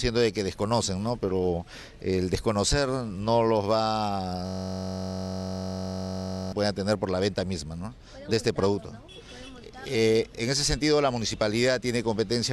de que desconocen, ¿no? Pero el desconocer no los va, puedan tener por la venta misma, ¿no? De este producto. Eh, en ese sentido, la municipalidad tiene competencia